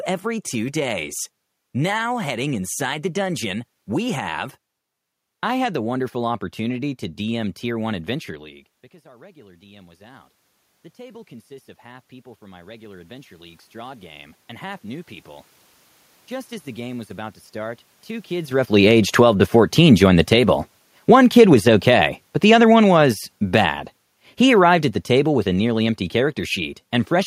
every 2 days. Now heading inside the dungeon, we have I had the wonderful opportunity to DM Tier 1 Adventure League because our regular DM was out. The table consists of half people from my regular Adventure League straw game and half new people. Just as the game was about to start, two kids roughly aged 12 to 14 joined the table. One kid was okay, but the other one was bad. He arrived at the table with a nearly empty character sheet and freshly